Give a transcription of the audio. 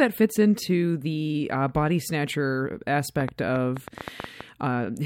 that fits into the uh, body snatcher aspect of uh,